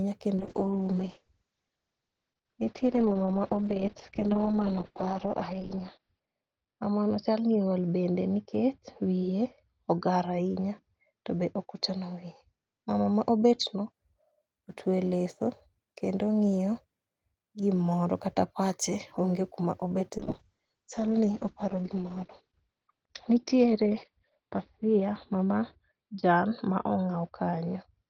kendo oume, nitiere mama ma obet kendo mamano paro ahinya. Mamano chal ni ool bende nikech wiye ogar ahinya to be ok ochano wiye. Mama ma obet no, otwe leso kendo ong'iyo gimoro kata pache onge kuma obeteno. Chalni oparo gimoro. Nitiere pasia ma rachar ma ong'aw kanyo.